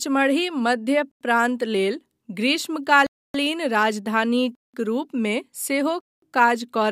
पचमढ़ी मध्य प्रान्त लेल ग्रीष्मकालीन राजधानीक रूपमे सेहो काज